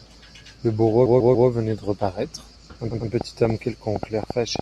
Le bourreau venait de reparaître, un petit homme quelconque, l'air fâché,